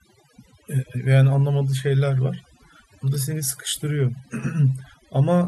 E, ve yani anlamadığı şeyler var. Orada seni sıkıştırıyor. Ama